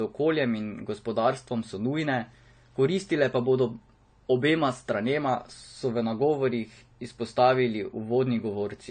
okoljem in gospodarstvom so nujne, koristile pa bodo obema stranema, so v nagovorih izpostavili uvodni govorci.